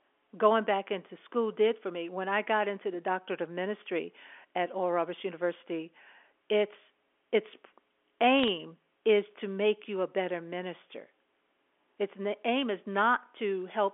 going back into school did for me. When I got into the doctorate of ministry at Oral Roberts University, it's, it's aim is to make you a better minister. Its aim is not to help